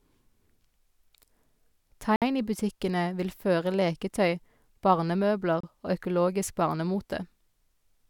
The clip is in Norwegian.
Tiny-butikkene vil føre leketøy, barnemøbler og økologisk barnemote.